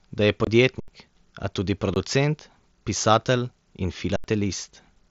da je podjetnik, a tudi producent, pisatelj in filatelist.